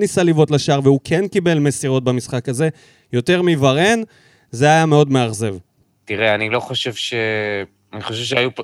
ניסה לבעוט לשער, והוא כן קיבל מסירות במשחק הזה, יותר מוורן, זה היה מאוד מאכזב. תראה, אני לא חושב ש... אני חושב שהיו פה